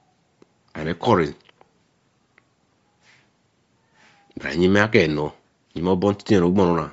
Ameken ayekeenu yenuebotitieborn